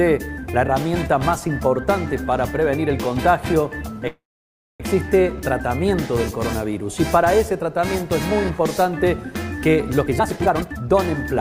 la herramienta más importante para prevenir el contagio. Existe tratamiento del coronavirus y para ese tratamiento es muy importante que los que ya se curaron donen